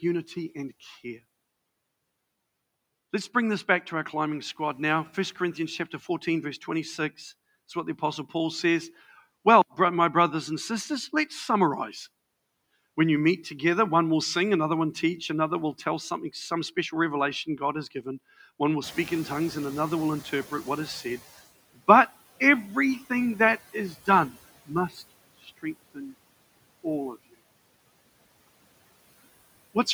unity and care. Let's bring this back to our climbing squad now. 1 Corinthians chapter 14, verse 26. That's what the Apostle Paul says. Well, my brothers and sisters, let's summarize. When you meet together, one will sing, another one teach, another will tell something, some special revelation God has given. One will speak in tongues, and another will interpret what is said. But everything that is done must strengthen all of you. What's